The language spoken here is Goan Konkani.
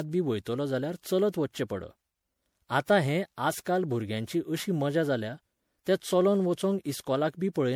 वयतलो जाल्यार चलत वच्चें पड. आतां हें आयजकाल भुरग्यांचीं अशी मजा जाल्या, ते चलोन वचोंक इस्कोलाकबी पळयनात